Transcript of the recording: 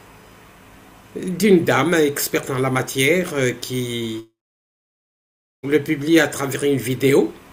d'une dame experte en la matière euh, qui le publie à travers une vidéo